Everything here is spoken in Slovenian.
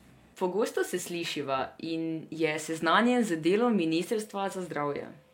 Pogosto se slišiva in je seznanjen z delom ministrstva za zdravje.